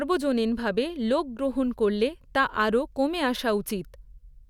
সর্বজনীনভাবে লোক গ্রহণ করলে তা আরও কমে আসা উচিত।